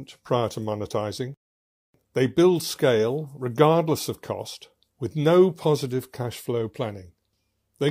prior to monetizing. They build scale regardless of cost with no positive cash flow planning. They